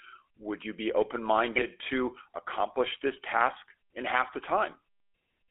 Would you be open minded to accomplish this task in half the time?